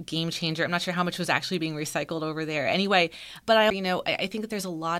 game changer. I'm not sure how much was actually being recycled over there anyway, but I you know, I, I think that there's a lot